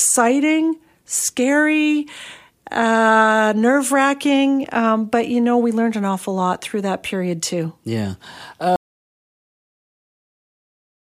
exciting, scary, uh, nerve wracking. Um, but you know, we learned an awful lot through that period too. Yeah. Um, Is